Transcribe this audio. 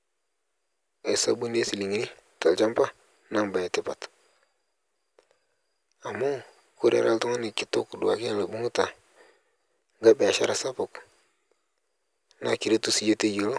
emaesabuni esilinkini te lshampa naa mbai etipat, amu kore ira ltung'ani kitok duake loibung'ta ng'ai biashara sapuk naa kiretu sii yie teyeloo